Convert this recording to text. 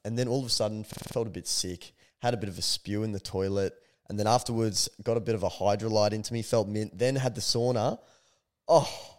and then all of a sudden felt a bit sick, had a bit of a spew in the toilet, and then afterwards got a bit of a Hydralyte into me, felt mint, then had the sauna. Oh.